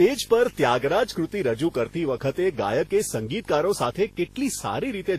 stage પર 'ત્યાગરાજ કૃતિ' રજૂ કરતી વખતે ગાયકે સંગીતકારો સાથે કેટલી સારી રીતે